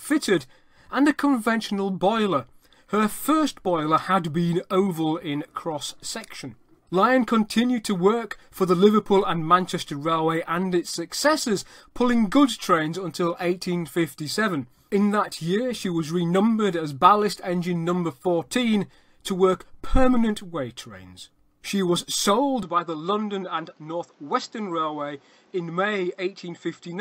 fitted, and a conventional boiler. Her first boiler had been oval in cross section. Lion continued to work for the Liverpool and Manchester Railway and its successors, pulling goods trains until 1857. In that year, she was renumbered as ballast engine number 14 to work permanent way trains. She was sold by the London and North Western Railway in May 1859